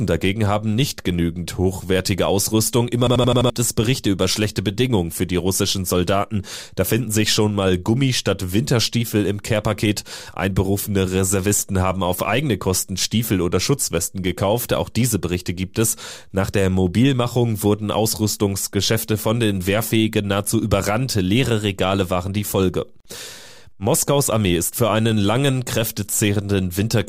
dagegen haben nicht genügend hochwertige Ausrüstung. Immer gibt es Berichte über schlechte Bedingungen für die russischen Soldaten. Da finden sich schon mal Gummi statt Winterstiefel im Care-Paket. Einberufene Reservisten haben auf eigene Kosten Stiefel oder Schutzwesten gekauft. Auch diese Berichte gibt es. Nach der Mobilmachung wurden Ausrüstungsgeschäfte von den Wehrfähigen nahezu überrannt. Leere Regale waren die Folge. Moskaus Armee ist für einen langen, kräftezehrenden